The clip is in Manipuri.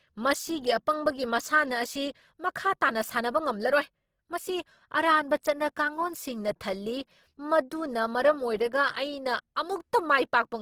ꯃꯁꯤꯒꯤ ꯑꯄꯪꯕꯒꯤ ꯃꯁꯥꯟꯅ ꯑꯁꯤ ꯃꯈꯥ ꯇꯥꯅ ꯁꯥꯟꯅꯕ ꯉꯝꯂꯔꯣꯏ꯫ ꯃꯁꯤ ꯑꯔꯥꯟꯕ ꯆꯠꯅ ꯀꯥꯡꯂꯣꯟꯁꯤꯡꯅ ꯊꯜꯂꯤ ꯃꯗꯨꯅ ꯃꯔꯝ ꯑꯣꯏꯔꯒ ꯑꯩꯅ ꯑꯃꯨꯛꯇ ꯃꯥꯏ ꯄꯥꯛꯄ